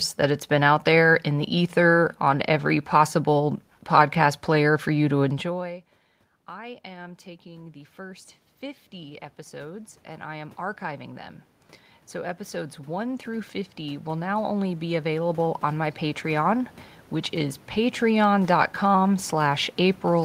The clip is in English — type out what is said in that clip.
that it's been out there in the ether on every possible podcast player for you to enjoy, I am taking the first 50 episodes and I am archiving them. So, episodes 1 through 50 will now only be available on my Patreon, which is patreon.com slash April